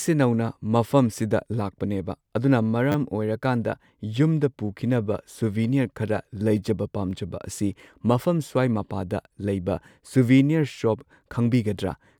ꯅꯧꯅ ꯃꯐꯝꯁꯤꯗ ꯂꯥꯛꯄꯅꯦꯕ ꯑꯗꯨꯅ ꯃꯔꯝ ꯑꯣꯏꯔꯀꯥꯟꯗ ꯌꯨꯝꯗ ꯄꯨꯈꯤꯅꯕ ꯁꯣꯕꯤꯅꯤꯌꯔ ꯈꯔ ꯂꯩꯖꯕ ꯄꯥꯝꯖꯕ ꯑꯁꯤ ꯃꯐꯝ ꯁ꯭ꯋꯥꯏ ꯃꯄꯥꯗ ꯂꯩꯕ ꯁꯣꯕꯤꯅꯤꯌꯔ ꯁꯣꯞ ꯈꯪꯕꯤꯒꯗ꯭ꯔ